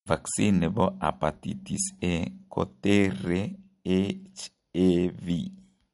Vaccine nebo hepatitis A koteree HAV